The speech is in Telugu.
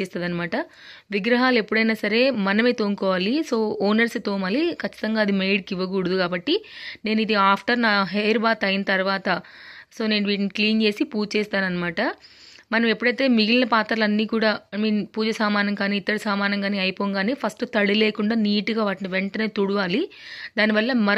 అనమాట విగ్రహాలు ఎప్పుడైనా సరే మనమే తోముకోవాలి సో ఓనర్స్ తోమాలి ఖచ్చితంగా అది మెయిడ్కి ఇవ్వకూడదు కాబట్టి నేను ఇది ఆఫ్టర్ నా హెయిర్ బాత్ అయిన తర్వాత సో నేను వీటిని క్లీన్ చేసి పూజ అనమాట మనం ఎప్పుడైతే మిగిలిన పాత్రలు అన్నీ కూడా ఐ మీన్ పూజ సామానం కానీ ఇతర సామానం కానీ అయిపోగానే ఫస్ట్ తడి లేకుండా నీట్గా వాటిని వెంటనే తుడవాలి దానివల్ల